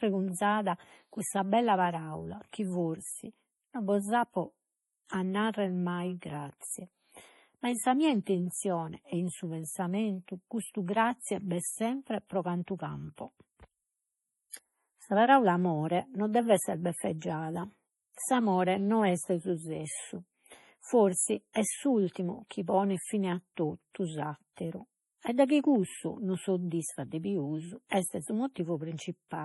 cunzada cussa bella paraula chi forsis no bos a narrer mai, grazie, ma in sa mia intenzione e in su pensamentu, custu grazie b'est sempre pro cantu campo. Sa paraula amore no devet essere beffeggiata. S'amore no est su sessu, forsi est s'ultimu chi ponet fine a totu s'atteru e daghi cussu no soddisfat de pius, est su motivu prinzipale